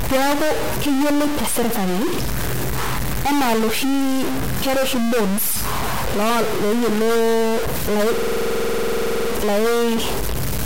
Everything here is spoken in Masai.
pee eku keyioloi tesirkali enaa iloshi bods loo iyiolo